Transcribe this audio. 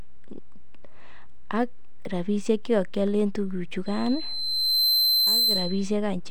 ak rabishek che kokiolen tuguchukan ak rabishek any